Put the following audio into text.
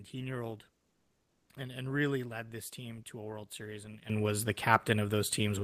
19 year old and, and really led this team to a World Series and, and was the captain of those teams with Josh